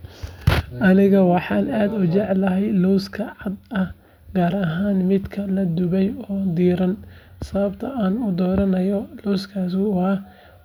Aniga waxaan aad u jecelahay lawska cadka ah, gaar ahaan midka la dubay oo diiran. Sababta aan u doorbido lawskan waa